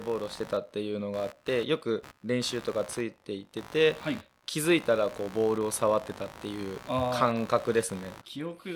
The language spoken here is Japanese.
ーボールをしてたっていうのがあって、よく練習とかついていってて、はい、気づいたらこうボールを触ってたっていう感覚ですね。記憶